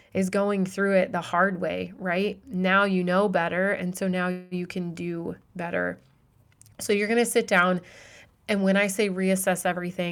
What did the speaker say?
is going through it the hard way, right? Now you know better, and so now you can do better. So you're going to sit down, and when I say reassess everything,